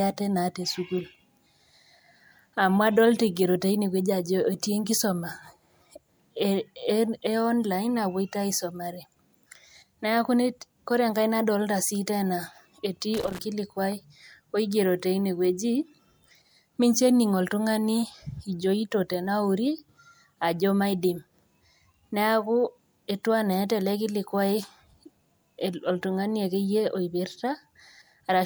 ate naa tesukuul amu adolta eigero tinewueji ajo etii enkisoma e online napuoito aisumare ore enkae nadolta sii tena etii olkilikuai oigero teinewueji mincho ening oltung'ani ijoito tenauri ajo maidim neaku etiu enaa eeta ele kilikuai el oltung'ani akeyie oipirta arashu